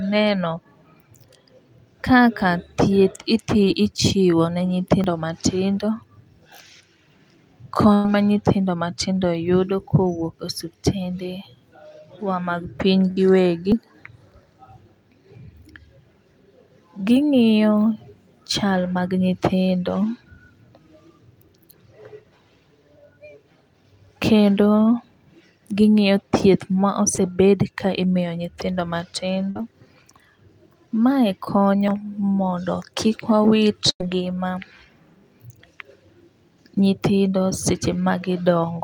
neno kaka thieth ichiwo ne nyithindo matindo, kony ma nyithindo matindo yudo kowuok osiptende wa mag piny giwegi. Ging'iyo chal mag nyithindo. Kendo ging'iyo thieth ma osebed ka imiyo nyithindo matindo. Mae konyo mondo kik wawit ngima nyithindo seche ma gidongo.